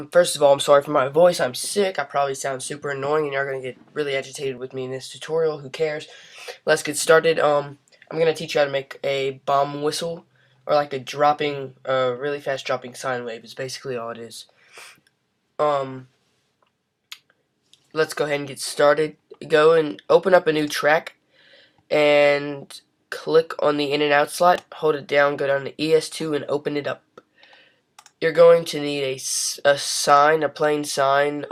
first of all, I'm sorry for my voice, I'm sick, I probably sound super annoying and you're gonna get really agitated with me in this tutorial, who cares? Let's get started, um, I'm gonna teach you how to make a bomb whistle, or like a dropping, uh, really fast dropping sine wave is basically all it is. Um, let's go ahead and get started. Go and open up a new track, and click on the in and out slot, hold it down, go down to ES2 and open it up you're going to need a, a sine, a plain sine,